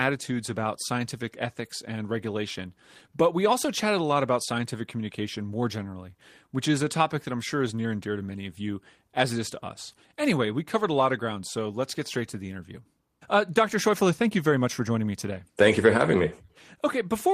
attitudes about scientific ethics and regulation. But we also chatted a lot about scientific communication more generally, which is a topic that I'm sure is near and dear to many of you, as it is to us. Anyway, we covered a lot of ground, so let's get straight to the interview. Uh, Dr. Scheufele, thank you very much for joining me today. Thank you for having me. Okay, before